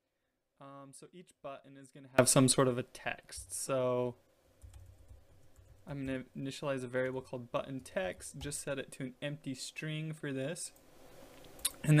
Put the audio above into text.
have some sort of a text. So I'm going to initialize a variable called button text, just set it to an empty string for this. And